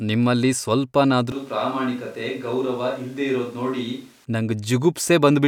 ನಿಮ್ಮಲ್ಲಿ ಸ್ವಲ್ಪನಾದ್ರೂ ಪ್ರಾಮಾಣಿಕತೆ, ಗೌರವ ಇಲ್ದೇ ಇರೋದ್ ನೋಡಿ ನಂಗ್ ಜುಗುಪ್ಸೆ ಬಂದ್ಬಿಟಿದೆ.